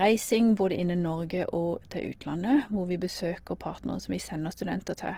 reising, både innen Norge og til utlandet, hvor vi besøker partnere som vi sender studenter til.